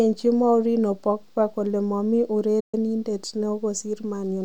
Mourinho Pogba kole momii urerindet neo kosir Man